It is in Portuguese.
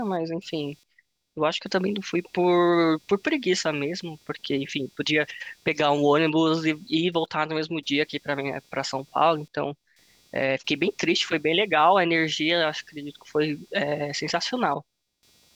mas enfim. Eu acho que eu também não fui por, por preguiça mesmo, porque, enfim, podia pegar um ônibus e, e voltar no mesmo dia aqui pra, minha, pra São Paulo. Então. É, fiquei bem triste, foi bem legal. A energia, eu acho- acredito que foi é, sensacional.